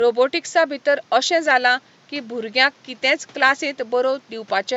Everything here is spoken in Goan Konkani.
रोबोटिक्सा भितर अशें जाला की भुरग्यांक कितेंच क्लासींत बरोवन दिवपाचें